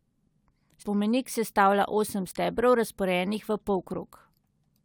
Spomenik sestavlja osem stebrov, razporejenih v polkrog.